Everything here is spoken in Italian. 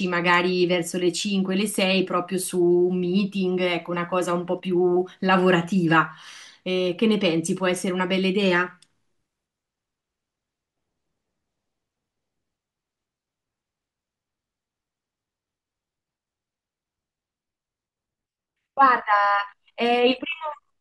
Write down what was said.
magari verso le 5, le 6 proprio su un meeting, ecco, una cosa un po' più lavorativa. Eh, che ne pensi? Può essere una bella idea? Guarda, è il primo...